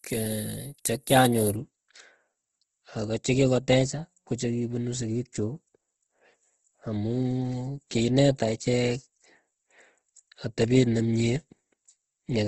che chekianyoru, ago chikikotecha ko chekipunu sikiikchuk, amuu kiineta ichek atepee nemie